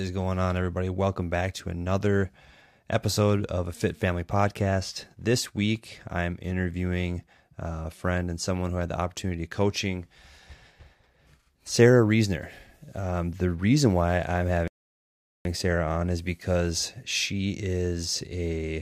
is going on, everybody? Welcome back to another episode of a Fit Family Podcast. This week, I'm interviewing uh, a friend and someone who had the opportunity of coaching Sarah Reasoner. Um, the reason why I'm having Sarah on is because she is a